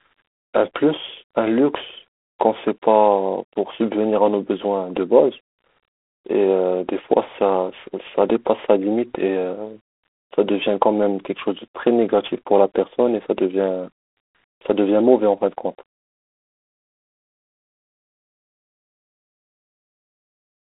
un plus, un luxe, qu'on ne sait pas pour subvenir à nos besoins de base. Et euh, des fois, ça, ça, ça dépasse la limite et euh, ça devient quand même quelque chose de très négatif pour la personne et ça devient, ça devient mauvais en fin de compte.